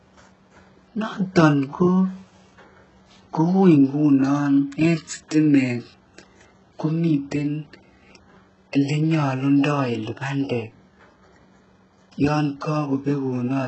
noton ko kouu ingunon en sitimet komiten elenyolundo ilibande yoon kokobekunot